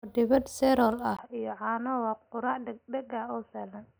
Madiibad cereal ah iyo caano waa quraac degdeg ah oo sahlan.